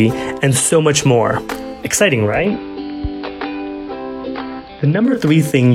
and so much more. Exciting, right? The number three thing